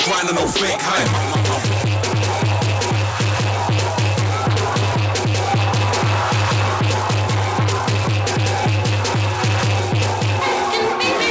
grind and no fake hype